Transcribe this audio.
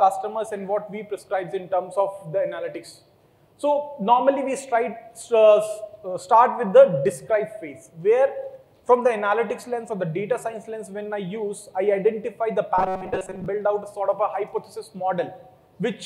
customers and what we prescribe in terms of the analytics so normally we uh, uh, start with the describe phase where from the analytics lens or the data science lens when I use, I identify the parameters and build out sort of a hypothesis model which,